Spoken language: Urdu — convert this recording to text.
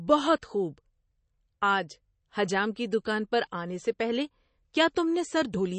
بہت خوب! آج حجام کی دکان پر آنے سے پہلے کیا تم نے سر دھو لیا